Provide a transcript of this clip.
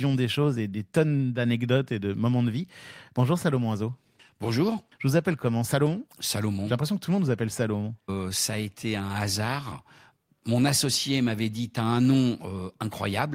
des choses et des tonnes d'anecdotes et de moments de vie. Bonjour Salomon Azo. Bonjour. Je vous appelle comment Salomon Salomon. J'ai l'impression que tout le monde vous appelle Salomon. Euh, ça a été un hasard mon associé m'avait dit T'as un nom euh, incroyable,